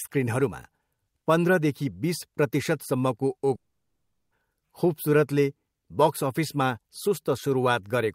स्क्रिनहरूमा पन्ध्रदेखि बिस प्रतिशतसम्मको खुबसुरतले बक्स अफिसमा सुस्त सुरुवात गरेको